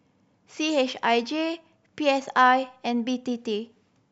C H I J P S I and B T T